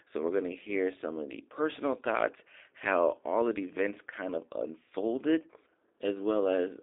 So, we're going to hear some of the personal thoughts, how all of the events kind of unfolded, as well as